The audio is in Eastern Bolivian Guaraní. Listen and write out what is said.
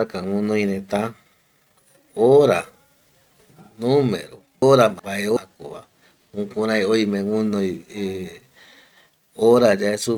guinoi reta hora, numero mbae horamakova, jukurai oime guinoi eh hora yae